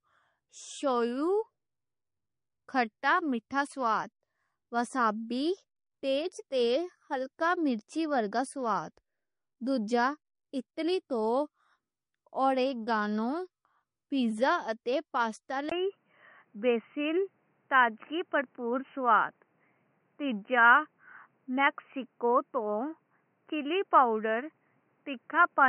شویو کھٹا مٹھا سواد، وسابی تیز تے ہلکا مرچ ورگا سواد۔ دوجا اٹلی توں اوریگانو پیزا اتے پاسٹا لئی بیسل، تازگی بھرپور سواد۔ تیجا میکسیکو توں چلی پاؤڈر تکھا پن